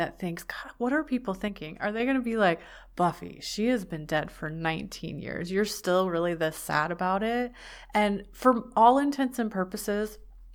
that thinks, God, what are people thinking? Are they going to be like, Buffy, she has been dead for 19 years. You're still really this sad about it? And for all intents and purposes,